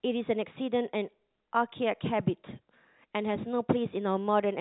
it is an accident and archaic habit and has no place in our modern